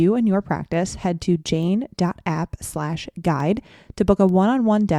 you and your practice, head to jane.app/guide to book a one-on-one